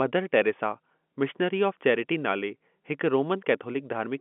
mother Teresa Missionary of Charity नाले हिक Roman Catholic धार्मिक